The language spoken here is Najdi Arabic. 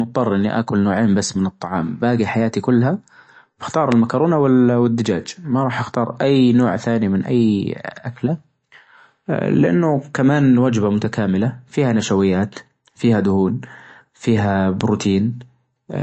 صاحبه وكرمه. غير كذا، الخيل وفيّة، وتفهمك وتحس بك، وركوبها يريح